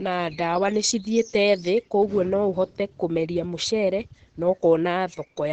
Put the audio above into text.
na ndawa nĩ cĩthiĩte thĩ, koguo no ũhote kũmeria mũcere na ũkona thoko